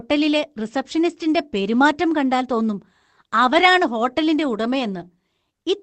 ഹോട്ടലിലെ റിസപ്ഷനിസ്റ്റിന്റെ പെരുമാറ്റം കണ്ടാല്‍ തോന്നും അവരാണ് ഹോട്ടലിന്റെ ഉടമയെന്ന്,